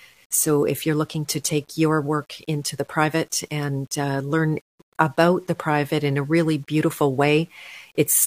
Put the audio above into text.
So if you're looking to take your work into the private and uh, learn about the private in a really beautiful way, it's